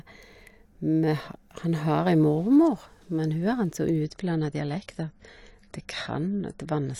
vi har han har ei mormor, men hun har en så utblanda dialekt at det kan nå de